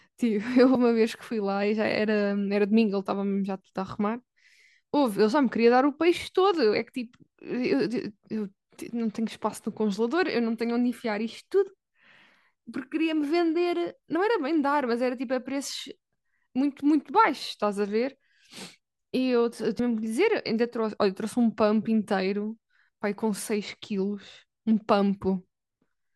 tipo, eu uma vez que fui lá e já era, hum, era domingo, ele estava mesmo já tudo a arrumar. Houve, eu só me queria dar o peixe todo. É que tipo, eu, eu- eu te- não tenho espaço no congelador, eu não tenho onde enfiar isto tudo, porque queria-me vender. Não era bem dar, mas era tipo a preços muito, muito baixos, estás a ver? E eu, eu tive mesmo que dizer, ainda trouxe, olha, eu trouxe um pump inteiro, pai, com 6 quilos, um pampo.